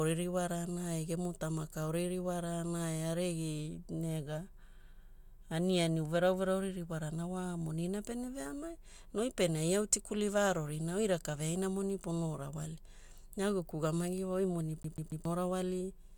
oririwarana gemu tamaka oririwarana arigi nega aniani uverauvera oririwara wa moni na pene veamai. Oi pene ai tikuli varori ne oi rakaveaina oi moni pono rawali ne au geku ugamagi wa oi moni pono rawali